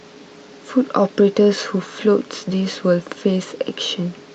food operators who flouts this will face action